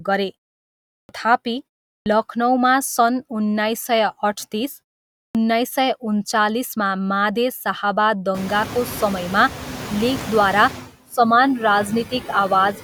गरे, तथापि, लखनऊमा सन् उन्नाइस सय अठतिस, उन्नाइस सय उनन्चालिसमा माधे साहबा दङ्गाको समयमा लिगद्वारा समान राजनीतिक आवाज